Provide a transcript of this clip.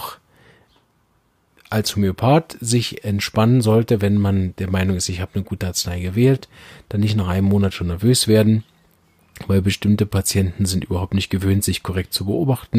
als Homöopath sich entspannen sollte, wenn man der Meinung ist, ich habe eine gute Arznei gewählt, dann nicht nach einem Monat schon nervös werden, weil bestimmte Patienten sind überhaupt nicht gewöhnt, sich korrekt zu beobachten